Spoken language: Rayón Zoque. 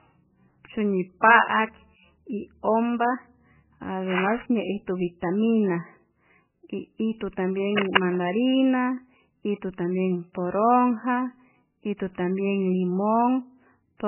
syunyi pa'ak y ompa, ademas nyä'ijtu vitamina, y ijtu tambien mandarina, ijtu tambien toronja, ijtu tambien limonh,